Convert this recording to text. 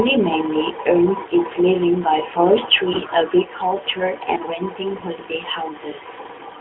mainly earns its living by forestry, agriculture and renting holiday houses.